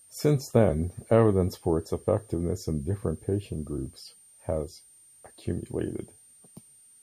Since then, evidence for its effectiveness in different patient groups has accumulated.